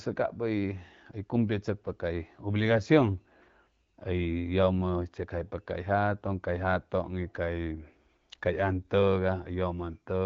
cap hʉy cumplichʉcpa cay ubligacion hʉy yʉmʉ tzecjaypa cay jatʉŋ cay jatʉŋ y cay an tʉgay yʉmʉ an